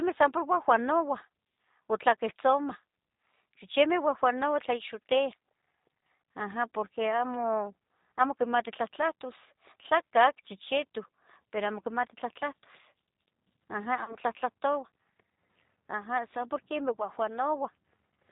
san poguaguanoua o tlaquehtzomah, chichimeh guahguanoua tlaixotiah, aha porque amo quimati tlahtlatos, tlacaqui chechetu, pero am oquimati tlahtlahtus, aha tlahtlahtouah, aha san porqui guahguanouah,